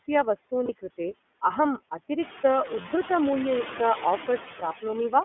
वस्तूनि कृते अहम् अतिरिक्त उद्धृतमूल्ययुक्त आऴर्स् प्राप्नोमि वा?